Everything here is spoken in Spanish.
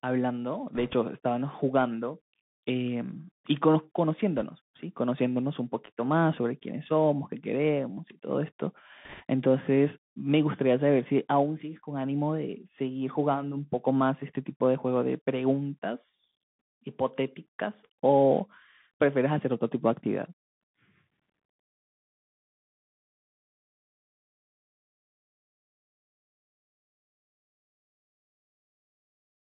hablando, de hecho, estábamos jugando eh, y cono- conociéndonos, ¿sí? Conociéndonos un poquito más sobre quiénes somos, qué queremos y todo esto. Entonces, me gustaría saber si aún sigues con ánimo de seguir jugando un poco más este tipo de juego de preguntas hipotéticas o prefieres hacer otro tipo de actividad.